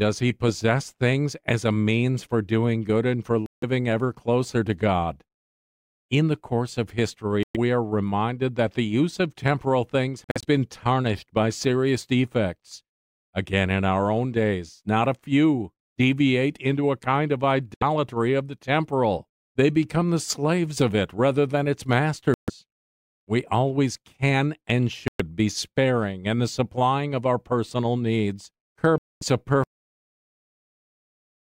does he possess things as a means for doing good and for living ever closer to God? In the course of history, we are reminded that the use of temporal things has been tarnished by serious defects. Again, in our own days, not a few deviate into a kind of idolatry of the temporal. They become the slaves of it rather than its masters we always can and should be sparing in the supplying of our personal needs, curbing superfluous